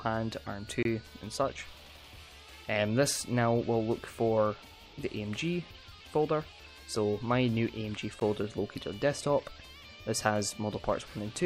hand, arm 2, and such. And um, this now will look for the AMG folder. So my new AMG folder is located on desktop. This has model parts 1 and 2.